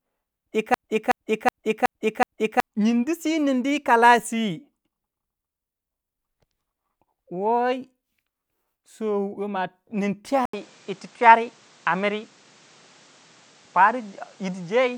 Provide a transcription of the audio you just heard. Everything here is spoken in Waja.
yika nyindi swiyi nin yi kala swi woyi sow yo ma nin tuyari a miri. Pwari idiy jey